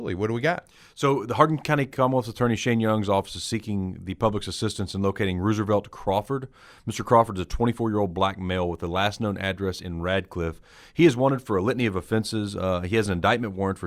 What do we got? So, the Hardin County Commonwealth's Attorney Shane Young's office is seeking the public's assistance in locating Roosevelt Crawford. Mr. Crawford is a 24 year old black male with the last known address in Radcliff. He is wanted for a litany of offenses. Uh, he has an indictment warrant for